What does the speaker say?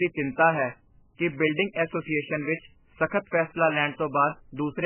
ਦੀ ਚਿੰਤਾ ਹੈ ਕਿ ਬਿਲਡਿੰਗ ਐਸੋਸੀਏਸ਼ਨ ਵਿੱਚ ਸਖ਼ਤ ਫੈਸਲਾ ਲੈਣ ਤੋਂ ਬਾਅਦ ਦੂਸਰੇ